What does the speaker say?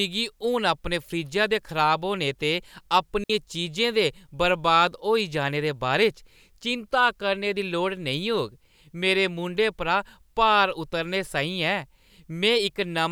मिगी हून अपने फ्रिज्जै दे खराब होने ते अपनियें चीजें दे बर्बाद होई जाने दे बारे च चिंता करने दी लोड़ नेईं होग, मेरे मूंढें परा भार उतरने साहीं ऐ। में इक नमां